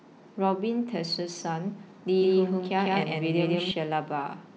Robin Tessensohn Lim Hng Kiang and William Shellabear